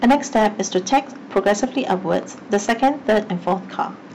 a next step is to tax progressively upwards the second third and fourth car